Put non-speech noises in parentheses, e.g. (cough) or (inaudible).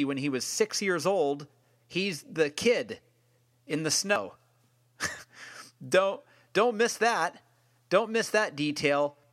when he was six years old. He's the kid in the snow. (laughs) don't don't miss that. Don't miss that detail